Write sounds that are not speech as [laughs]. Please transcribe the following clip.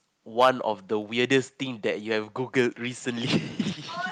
one of the weirdest thing that you have Googled recently [laughs]